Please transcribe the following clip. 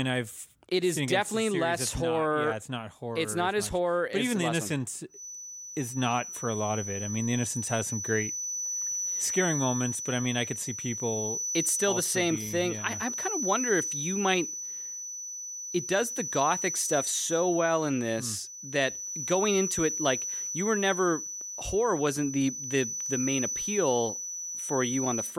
I've it is definitely series, less horror. Not, yeah, it's not horror. It's not as, as horror. But even the Innocents is not for a lot of it. I mean, the Innocents has some great scaring moments, but I mean, I could see people. It's still the same being, thing. Yeah. I, I kind of wonder if you might. It does the gothic stuff so well in this mm. that going into it, like you were never horror wasn't the the the main appeal for you on the